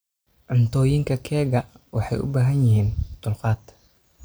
Cuntooyinka keega waxay u baahan yihiin dulqaad.